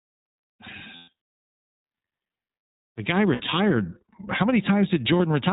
the guy retired. How many times did Jordan retire?